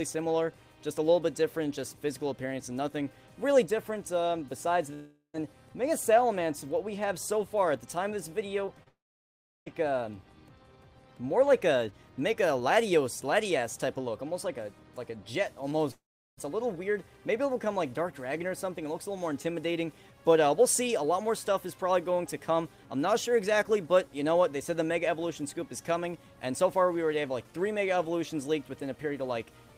similar, just a little bit different, just physical appearance and nothing really different um, besides then Mega Salamence, what we have so far at the time of this video, like... Um, more like a make a Latios, Latias type of look, almost like a like a jet almost. it's a little weird. Maybe it'll become like Dark Dragon or something. It looks a little more intimidating, but uh, we'll see. A lot more stuff is probably going to come. I'm not sure exactly, but you know what? They said the Mega Evolution scoop is coming, and so far we already have like three Mega Evolutions leaked within a period of like,